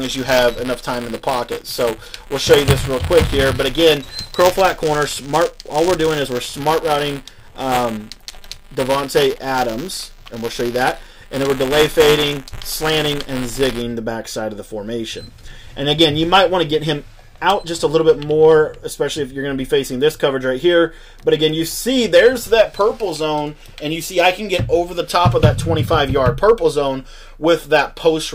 as you have enough time in the pocket. So we'll show you this real quick here. But again, curl flat corner, smart. all we're doing is we're smart routing um, Davante Adams, and we'll show you that. And then we're delay fading, slanting, and zigging the backside of the formation. And again, you might want to get him out just a little bit more, especially if you're going to be facing this coverage right here. But again, you see there's that purple zone, and you see I can get over the top of that 25-yard purple zone with that post